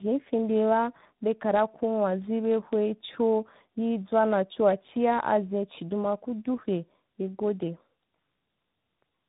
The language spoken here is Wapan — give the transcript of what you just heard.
jini ifendoi ba, belara kunwazun nwazuī be hoicho yii dzwa nchoa chia azin chidon ma kaduh wei igo de,